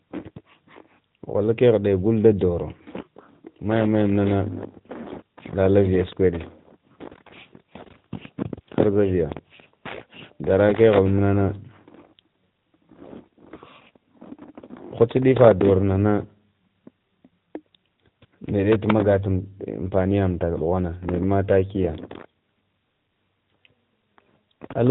guzaka gzulo kəhe munə gulo də dhoro maga nanənə lələ vəyə sukeɗa haryə vəyə dərə keghel munənə, hueəɗe fə doronə munənə nənə məgətal əmfəniyə uŋtəkle ɗughə na neɗə ma təhəyə aluŋ